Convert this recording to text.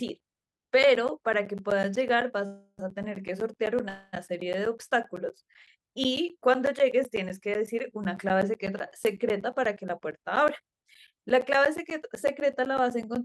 ir, pero para que puedas llegar vas a tener que sortear una serie de obstáculos y cuando llegues tienes que decir una clave secreta, secreta para que la puerta abra. La clave secre- secreta la vas a encontrar debajo